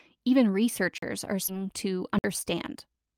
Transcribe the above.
even researchers are working to understand.